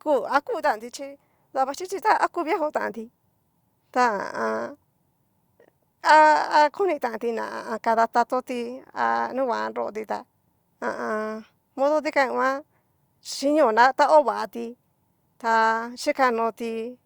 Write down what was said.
ku akutanti chí dabaxhichi ta ha ku viejo tanti, ta ha a an. ha akoni tanti na ha a an. kadatatoti a nunguan nroti tá, ha a an. modo dikan nguan, xhinio ná ta hovatí ha xhikanoti